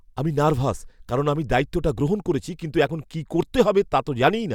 আমি নার্ভাস কারণ আমি দায়িত্বটা গ্রহণ করেছি কিন্তু এখন কী করতে হবে তা তো জানিই